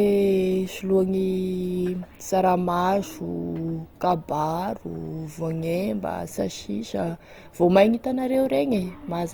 hoe soloigny saramaso, kabaro, voagnemba, sesisa, vomaigny hitanareo regny e,